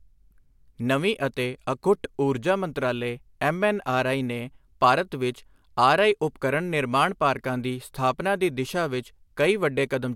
ਨਵੀਂ ਅਤੇ ਅਖੁੱਟ ਊਰਜਾ ਮੰਤਰਾਲੇ ਐੱਮਐੱਨਆਰਈ ਨੇ ਭਾਰਤ ਵਿੱਚ ਆਰਈਉਪਕਰਣ ਨਿਰਮਾਣ ਪਾਰਕਾਂ ਦੀ ਸਥਾਪਨਾ ਦੀ ਦਿਸ਼ਾ ਵਿੱਚ ਕਈ ਵੱਡੇ ਕਦਮ